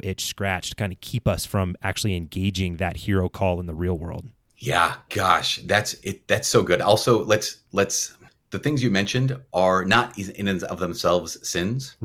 itch scratched kind of keep us from actually engaging that hero call in the real world yeah gosh that's it that's so good also let's let's the things you mentioned are not in and of themselves sins